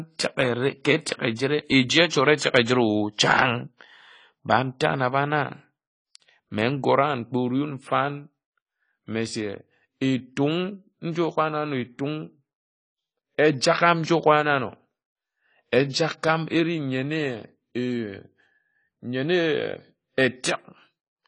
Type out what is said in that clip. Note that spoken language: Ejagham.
etek ejire eji echora etek eyire o chań mba ta nta ba na mme ngora wun kpe orún fań mme se Etung nji oyuk ga na wun Etung ejagham nji oyuk a na áno Ejagham eri nyene etek